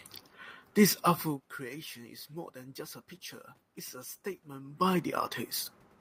This artful creation is more than just a picture, it's a statement by the artist.